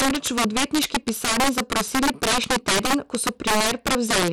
namreč v odvetniški pisarni zaprosili prejšnji teden, ko so primer prevzeli.